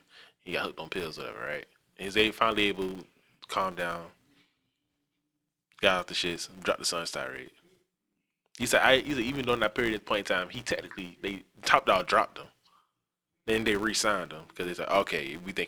He got hooked on pills, whatever, right? He's finally able to calm down, got off the shits, dropped the Suns rate. He said, "I." He said, even during that period of point in time, he technically they Top Dawg dropped him. Then they re-signed him because they said, "Okay, we think